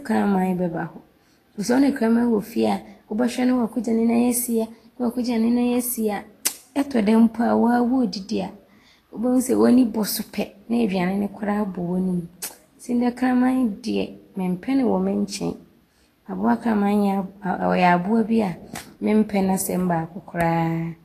kramane bɛba hɔ firi sɛ wo ne kramane wɔ fie a, wobɛhwɛ ne waagya ne nane asi ha, ɔtɔ da mpo a, wo a wɔɔdidi a wobɛhu sɛ w’ani bɔ so pɛ ne aduane no koraa abɔ w’anom nti ndɛ kramane deɛ. mempɛ ne wɔ me nkyɛn. Aboa kramane yɛ aboa bi a mempɛ n’asɛm baako koraa.